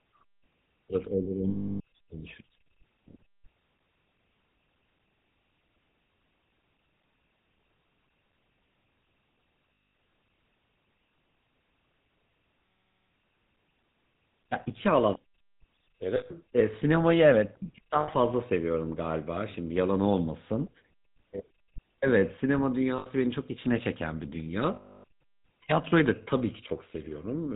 Olur, olur onu konuşuruz. Ya iki alan derim. Ee, sinemayı evet bir tık daha fazla seviyorum galiba. Şimdi yalan olmasın. Evet, sinema dünyası beni çok içine çeken bir dünya. Tiyatroyu da tabii ki çok seviyorum